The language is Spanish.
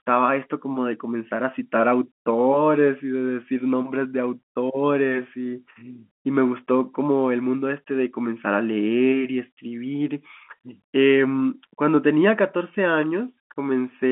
gustaba esto como de comenzar a citar autores y de decir nombres de autores y, y me gustó como el mundo este de comenzar a leer y escribir. Em, cuando tenía 14 años comencé